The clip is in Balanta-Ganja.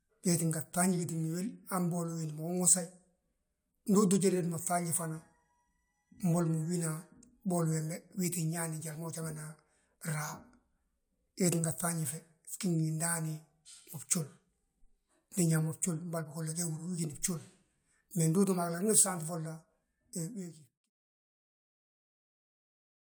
Wée tínga fŧafñi gíti ngi wil, han booli wiindi unwosagi, ndu uti jéded mo, fŧafñi fana, mbolo wina boli wembe wii ttin ñaani njali ma ujanga ñaana. Yaa wee tínga fŧafñi fe, fgí ngi ndaani, ngi bjul, ndi nyaa mo bjul mbolo bigolla nge húr wi ma gíni bjul. Mee ndi utúmfi a giladni gsaant folla we weeti fgí ngi nafa, wee bijaa ma yaa